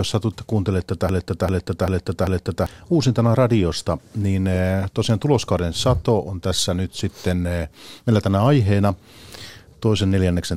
Jos satutte kuuntelemaan tätä uusintana radiosta, niin eh, tosiaan tuloskauden sato on tässä nyt sitten eh, meillä tänä aiheena toisen neljänneksen